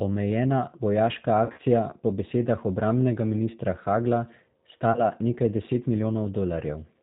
Omejena vojaška akcija bo po besedah obrambnega ministra Hagla stala nekaj deset milijonov dolarjev.